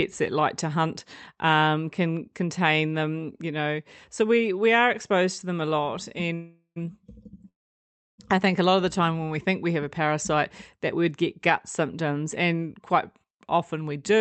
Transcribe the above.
pets that like to hunt, um, can contain them. You know, so we we are exposed to them a lot and I think a lot of the time when we think we have a parasite, that we'd get gut symptoms, and quite often we do.